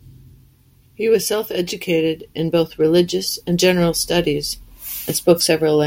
He was self-educated in both religious and general studies, and spoke several